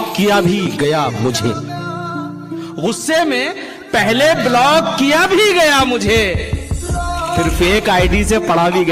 किया भी गया मुझे गुस्से में पहले ब्लॉक किया भी गया मुझे फिर फेक आईडी से पढ़ा भी